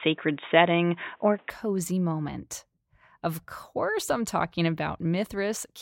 sacred setting or cozy moment. Of course, I'm talking about Mithras